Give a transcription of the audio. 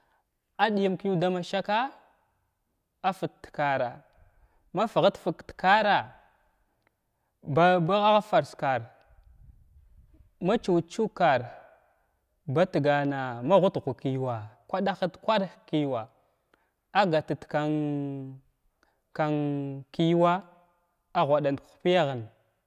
da ma saka’a a fəg takara ma fvət fəg takara’a ban bagha fars kara ma tsuutsud kara batagana ma hut-hug ka yura kwaɗahət kwɗga kəyuwa agatət kan kan kəyuwa a ghvaɗant ka hupayghun.